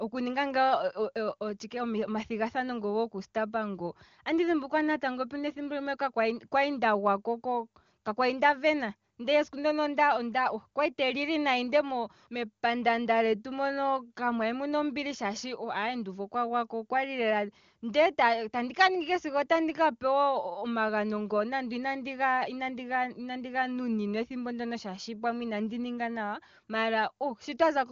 Oku ninga tshike oku ninga ngaa omathigathano ngo gokustapa ngo, andi dhimbulukwa natango esiku limwe kwali nda- nda gwako, ka kwali nda vena, ndee esiku ndono okwali te lili nayi nde mepaandanda lyetu mono kamuna mbili shaashi nduuvu oh okwa gwako, kwali lela. ndee tandi kapewa omagano ngoo nande ina ndiga nuninwa ethimbo ndoo shaashi pamwe inandi ninga nawa, maala shi twazaako